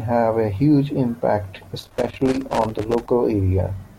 have a huge impact, especially on the local area.